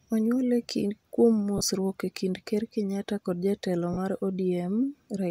Onyuole kuom mosruok e kind Ker Kenyatta kod jatelo mar ODM,